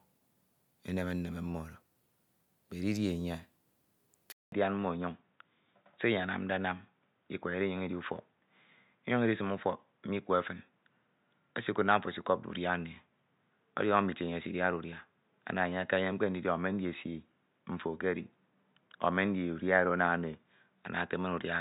eneme nneme mmo, bedidi enye fiak diam mmo nyoñ, se enye anamde anam ikura idifiak inyoñ ki ufọk. Inyoñ idisim utok mikwe fin, esikud naña afo esikọpde udia ono emo, ọdiọñọ itie enye esidiade udia ana enye ekenyem ke ndidiọñọ me ndi esi mfo ke edi me ndi udia edo ana ono e an e kemen udia